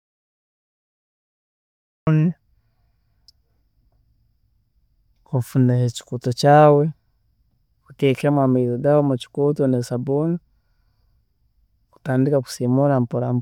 osobola sabuuni, ofuneyo ekikuuto kyaawe, oteekemu amaizi gaawe mukikuuto nesabuuni, otandike kusiimuura mpora